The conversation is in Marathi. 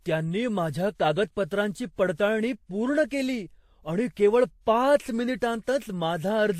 त्यांनी माझ्या कागदपत्रांची पडताळणी पूर्ण केली आणि केवळ पाच मिनिटांतच माझा अर्ज